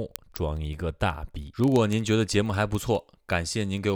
目。装一个大逼！如果您觉得节目还不错，感谢您给我